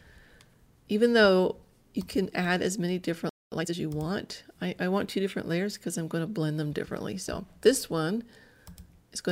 even though you can add as many different lights as you want I, I want two different layers because I'm going to blend them differently so this one is going